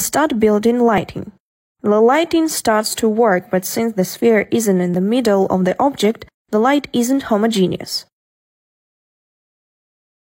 start building lighting. The lighting starts to work, but since the sphere isn't in the middle of the object, the light isn't homogeneous.